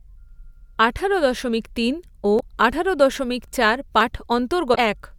আঠারো দশমিক তিন ও আঠারো দশমিক চার পাঠ অন্তৰ্গত এক।